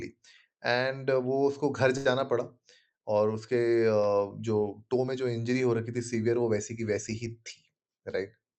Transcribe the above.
मिली and वो उसको घर जाना पड़ा और उसके जो टो में जो इंजरी हो रखी थी सीवियर वो वैसी की वैसी ही थी राइट